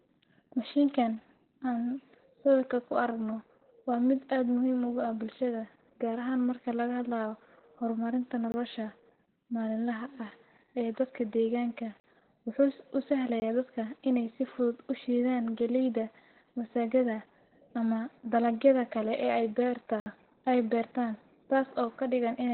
Mishinkan aan aragno waa mid aad muhiim u ah ee dadka deeganka, si fudud ayuu ushiida galeyda, taas oo